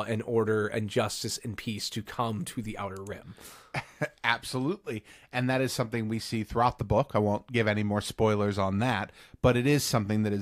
and order and justice and peace to come to the outer rim. Absolutely. And that is something we see throughout the book. I won't give any more spoilers on that, but it is something that is